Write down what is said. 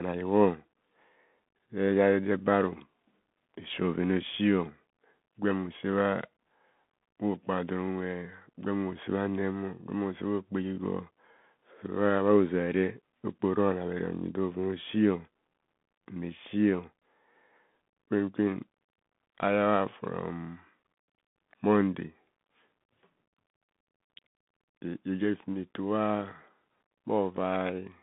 bhanai bho nsi bhoven a’osi gwen ose bhaa okpo ado unwe gwem ose bhannemm gwem ose bha okpor igor sora bha ozare okpoho oro nabhere onyidor bhoven a’ogi mme sio kwen kwen ayar bha from monde tutu reje a’hifume to bha ova